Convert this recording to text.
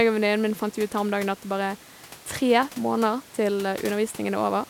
meg og venninnen min fant jo ut her om dagen at det bare er tre måneder til undervisningen er over.